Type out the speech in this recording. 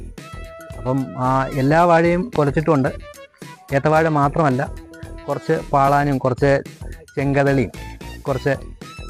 അപ്പം എല്ലാ വാഴയും കുറച്ചിട്ടുണ്ട് ഏത്തവാഴ മാത്രമല്ല കുറച്ച് പാളാനും കുറച്ച് ചെങ്കതളിയും കുറച്ച്